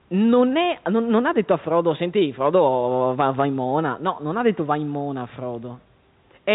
non, è, non, non ha detto a Frodo, senti Frodo va, va, in mona, no, non ha detto va in mona a Frodo, è